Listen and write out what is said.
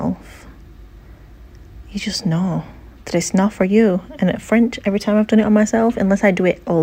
you just know that it's not for you. And at French, every time I've done it on myself, unless I do it